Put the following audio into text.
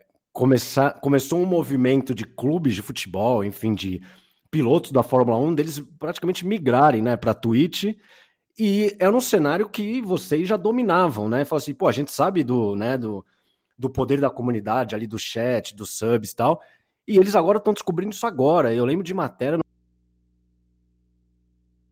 começar, começou um movimento de clubes de futebol, enfim, de pilotos da Fórmula 1, deles praticamente migrarem né, para a Twitch. E era um cenário que vocês já dominavam, né? Fala assim, pô, a gente sabe do, né, do, do poder da comunidade ali, do chat, dos subs e tal. E eles agora estão descobrindo isso agora. Eu lembro de matéria no